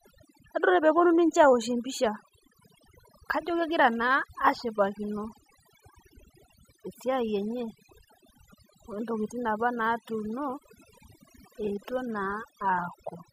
nadol peponu ninche awosh empisha. Kajo kegira naa ashipakino esiai enye ontokiting apa natuuno, eetuo naa aaku.